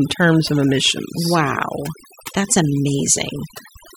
terms of emissions? Wow, that's amazing.